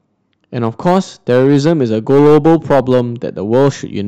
and of course terrorism is a global problem that the world should